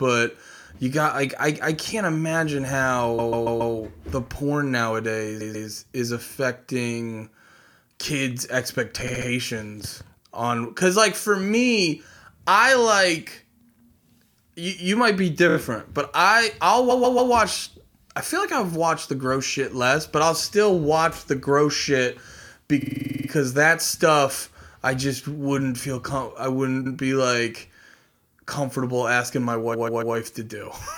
but you got like I, I can't imagine how the porn nowadays is affecting kids' expectations on because like for me, I like you, you might be different, but I I'll watch I feel like I've watched the gross shit less, but I'll still watch the gross shit because that stuff I just wouldn't feel com- I wouldn't be like comfortable asking my wife to do.